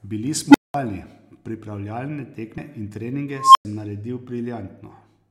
Bili smo realni, pripravljalne tekme in treninge sem naredil briljantno.